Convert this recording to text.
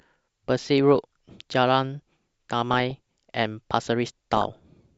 Berkshire Road Jalan Damai and Pasir Ris Town